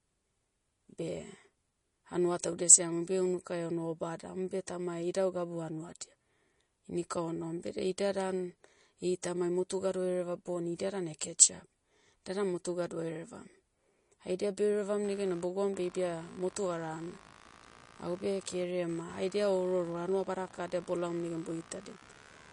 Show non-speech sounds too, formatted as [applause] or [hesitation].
beh, hanua taudia seh ehama beh unukai ono o bada umbeh tauma idau gabu hanuadia, inika onohom beda ida dan, eitamai motu gado hereva bona ida dan [hesitation] catch up. Da dan motu gado herevam. Haidia berevam negena bogam beh bia motu vara hana. Aube kerema haidia ororo hanua bada kahadia bolaom negan boitadiam.